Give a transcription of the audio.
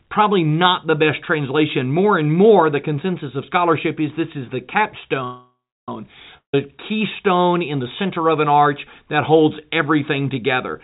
probably not the best translation. More and more, the consensus of scholarship is this is the capstone, the keystone in the center of an arch that holds everything together.